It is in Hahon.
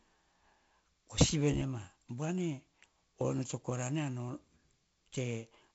koh sivienema. Buane onotoo korane ar no teroko